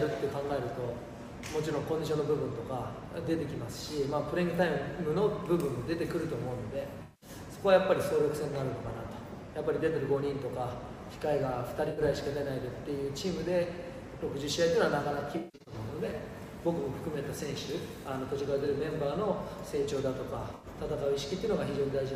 るって考えるともちろんコンディションの部分とか出てきますし、まあ、プレイングタイムの部分も出てくると思うのでそこはやっぱり総力戦になるのかなとやっぱり出てる5人とか機会が2人らいしか出ないでっていうチームで60試合というのはなかなか厳しいと思うので僕も含めた選手あの途中から出るメンバーの成長だとか戦う意識っていうのが非常に大事